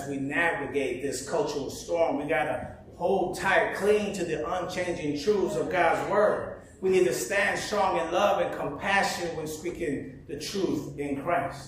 we navigate this cultural storm. We got to hold tight, cling to the unchanging truths of God's word. We need to stand strong in love and compassion when speaking the truth in Christ.